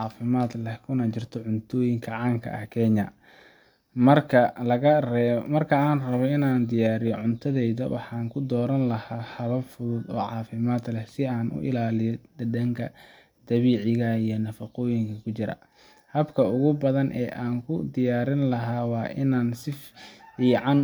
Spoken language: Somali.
caafimaad leh, kuna jirta cuntooyinka caan ka ah Kenya. Marka aan rabbo inaan ku diyaariyo cuntadayda, waxaan dooran lahaa habab fudud oo caafimaad leh si aan u ilaaliyo dhadhanka dabiiciga ah iyo nafaqooyinka ku jira. Habka ugu badan ee aan ugu diyaarin lahaa waa inaan si fiican